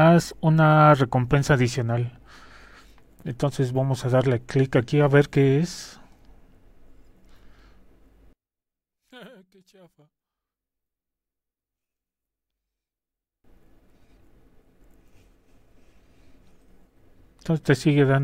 una recompensa adicional. Entonces vamos a darle clic aquí a ver qué es. ¡Qué chafa! Entonces te sigue